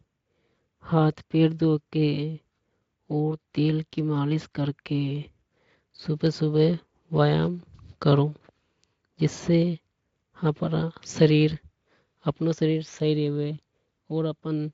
हाथ पैर धोके और तेल की मालिश करके। सुबह वायाम करो जिसे हमरो शरीर सही रेवे। अपनो शरीर सही रेवे। और अपन